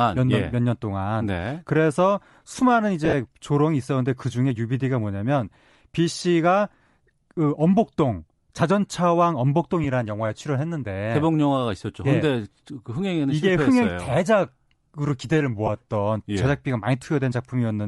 몇년 예. 몇 동안. 네. 그래서 수많은 이제 조롱이 있었는데 그 중에 UBD가 뭐냐면 B 씨가 그 엄복동 자전차왕 엄복동이라는 영화에 출연했는데 대봉 영화가 있었죠. 예. 근데 그 흥행에는 이게 실패했어요. 흥행 대작 으로 기대를 모았던 예. 제작비가 많이 투여된 작품이었는데